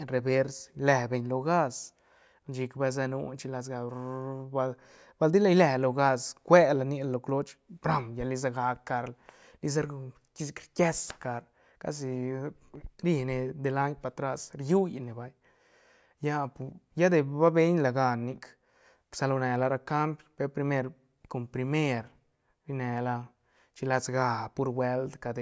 revers lebeñ lo gas chic ba se nu chilas ga ru- ru bal- bal tila ile lo gas cuela ni la lo cloch pram lla li sa gac car lisa gum sic rquies car casi rine de laint pa tras rlluy ne vay lla bu lla de ba bein la ga nic rsalo ne la ra cambi per primer con primer ri ne la chilas ga pur buelt cadei